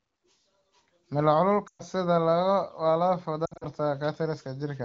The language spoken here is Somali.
Moleculka sidoo kale waa laf dhabarta ka talisa jirka.